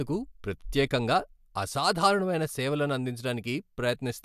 ప్రత్యేకంగా అసాధారణమైన సేవలను అందించడానికి ప్రయత్నిస్తాం.